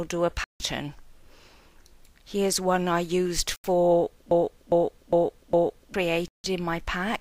do a pattern here's one I used for created in my pack.